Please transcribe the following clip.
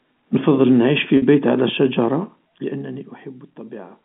نفضل نعيش في بيت على الشجرة لأنني أحب الطبيعة